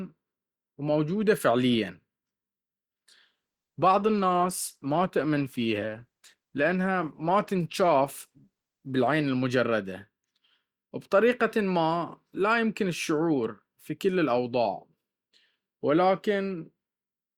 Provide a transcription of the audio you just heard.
وموجدة فعليا, بعض الناس ما تأمن فيها لأنها ما تنشاف بالعين المجردة وبطريقة ما لا يمكن الشعور في كل الأوضاع, ولكن